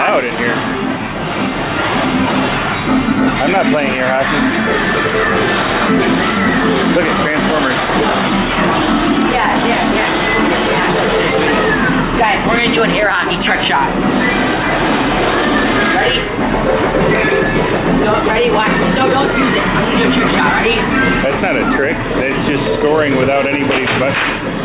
shots. loud in here. I'm not playing air hockey. Look at Transformers. Yeah, yeah, yeah. Guys, we're gonna do an air hockey trick shot. Ready? ready? No, don't use it. I'm gonna do a trick shot. Ready? That's not a trick. That's just scoring without anybody's butt.